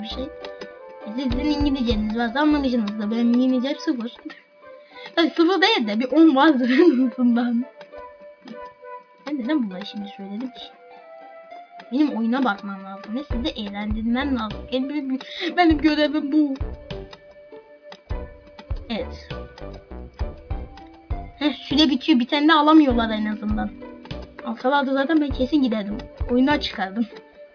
bir şey. E, sizin İngilizceniz varsa anlayışınız da benim İngilizcem sıfır. Tabi sıfır değil de bir 10 vardır en azından. Ben neden bunları şimdi söyledim ki? Benim oyuna bakmam lazım ve sizi eğlendirmem lazım. En benim görevim bu. Evet. Heh, süre bitiyor. biten de alamıyorlar en azından. Alsalardı zaten ben kesin giderdim. Oyundan çıkardım.